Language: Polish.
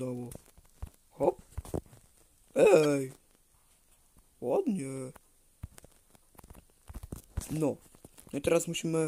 Hop. Ej. Ładnie. No. No i teraz musimy